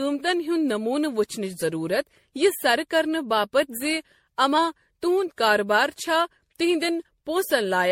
قٕمتن ہُند نموٗنہٕ وُچھنٕچہِ ضروُرت یہِ سرٕ كرنہٕ باپت زِ اما تُہند كاربار چھا تہندین پونسن لایكھ